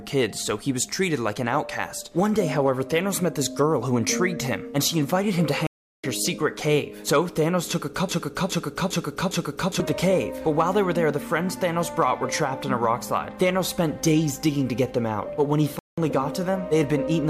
kids, so he was treated like an outcast. One day, however, Thanos met this girl who intrigued him, and she invited him to hang her secret cave. So Thanos took a couple the cave. But while they were there, the friends Thanos Thanos brought were trapped in a rock slide. Thanos spent days digging to get them out, but when he finally got to them, they had been eaten